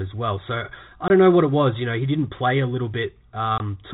as well. So I don't know what it was. You know, he didn't play a little bit um,